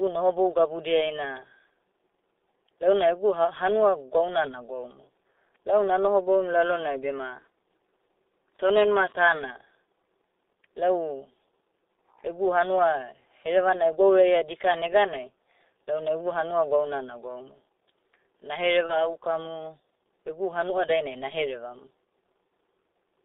nohobou gabudiai na, launa egu ha- hanua gwauna nagwaumu. Lau nanohoboum lalonai bema, taunmanima ta na, lau, egu hanua, herevana gouraia dika neganai, launa egu hanua gwauna nagwaumu. Nahereva aukamu, egu hana dainai naherevamu.